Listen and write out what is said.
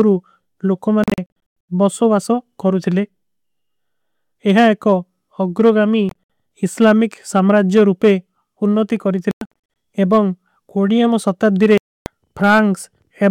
ଅଗରୂ ଲୋକୋମାନେ ବସୋ। ଵାସୋ କରୂ ଥିଲେ ଏହା ଏକ ଅଗ୍ରୋଗାମୀ ଇସ୍ଲାମିକ ସାମରାଜ୍ଯ ରୂପେ। ହୁନ୍ଣତୀ କରୀ ଥିଲା ଏବଂଗ କୋଡିଯମ ସତ୍ଯାଦିରେ ଫ୍ରାଂକ୍ସ